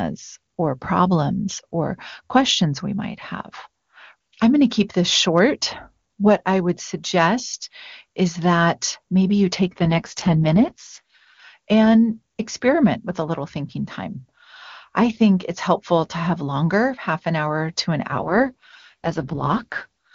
or problems or questions we might have. I'm going to keep this short what I would suggest is that maybe you take the next 10 minutes and experiment with a little thinking time. I think it's helpful to have longer, half an hour to an hour as a block.